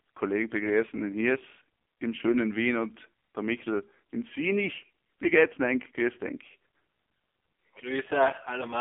Kollegen begrüßen, in Hies im schönen Wien und der Michel in Sinich. Wie geht's, Nenk? Grüß Denk. Grüße, hallo